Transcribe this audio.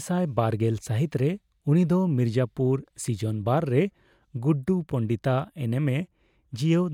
ᱵᱟᱨᱜᱮᱞ ᱥᱟᱹᱦᱤᱛ ᱨᱮ, ᱩᱱᱤᱫᱚ ᱢᱤᱨᱡᱟᱯᱩᱨ ᱥᱤᱡᱚᱱ ᱵᱟᱨ ᱨᱮ ᱜᱩᱰᱰᱩ ᱯᱚᱸᱰᱤᱛᱟᱜ ᱮᱱᱮᱢᱮ ᱡᱤᱭᱟᱹᱣ